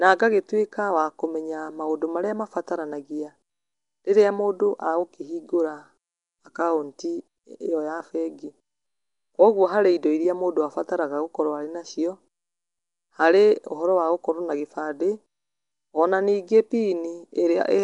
na ngagĩtuĩka wa kũmenya maũndũ marĩa mabataranagia, rĩrĩa mũndũ agũkĩhingũra akaunti ĩyo ya bengi, ũguo harĩ indo irĩa mũndũ abataraga gũkorwo arĩ nacio, harĩ ũhoro wa gũkorwo na gĩbandĩ, ona ningĩ pin ĩrĩa